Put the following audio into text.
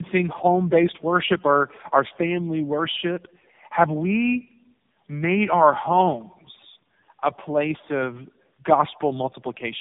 home based worship or our family worship, have we made our homes? a place of gospel multiplication?